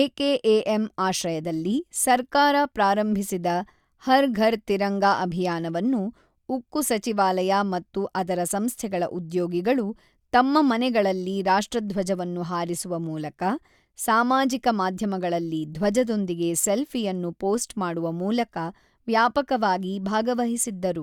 AKAM ಆಶ್ರಯದಲ್ಲಿ ಸರ್ಕಾರ ಪ್ರಾರಂಭಿಸಿದ ಹರ್ ಘರ್ ತಿರಂಗಾ ಅಭಿಯಾನವನ್ನು ಉಕ್ಕು ಸಚಿವಾಲಯ ಮತ್ತು ಅದರ ಸಂಸ್ಥೆಗಳ ಉದ್ಯೋಗಿಗಳು ತಮ್ಮ ಮನೆಗಳಲ್ಲಿ ರಾಷ್ಟ್ರಧ್ವಜವನ್ನು ಹಾರಿಸುವ ಮೂಲಕ, ಸಾಮಾಜಿಕ ಮಾಧ್ಯಮಗಳಲ್ಲಿ ಧ್ವಜದೊಂದಿಗೆ ಸೆಲ್ಫಿಯನ್ನು ಪೋಸ್ಟ್ ಮಾಡುವ ಮೂಲಕ ವ್ಯಾಪಕವಾಗಿ ಭಾಗವಹಿಸಿದ್ದರು.